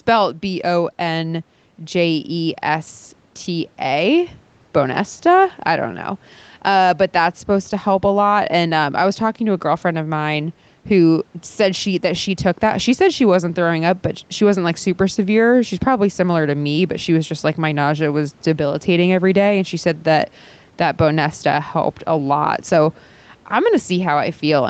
spelled B O N J E S T A Bonesta. I don't know. Uh, but that's supposed to help a lot. And um, I was talking to a girlfriend of mine who said she that she took that. She said she wasn't throwing up, but she wasn't like super severe. She's probably similar to me, but she was just like my nausea was debilitating every day, and she said that that Bonesta helped a lot. So I'm gonna see how I feel